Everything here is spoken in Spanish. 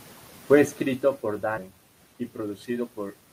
Fue escrito por Diane y producido por